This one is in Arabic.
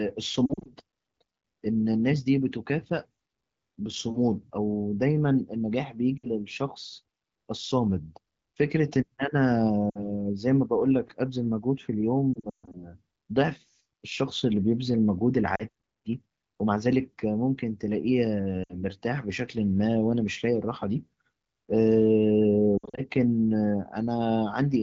للصمود إن الناس دي بتكافأ بالصمود أو دايما النجاح بيجي للشخص الصامد فكرة إن أنا آه، زي ما بقولك أبذل مجهود في اليوم آه، ضعف الشخص اللي بيبذل مجهود العادي ومع ذلك ممكن تلاقيه آه، مرتاح بشكل ما وأنا مش لاقي الراحة دي أه ولكن آه، أنا عندي